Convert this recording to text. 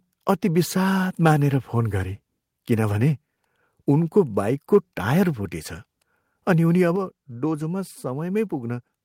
अति विषाद् मानेर फोन गरे किनभने उनको बाइकको टायर फुटेछ अनि उनी अब डोजोमा समयमै पुग्न